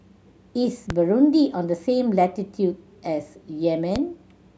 is Burundi on the same latitude as Yemen